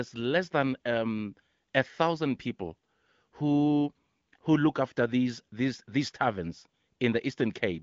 less than um, a thousand people who who look after these these these taverns in the Eastern Cape,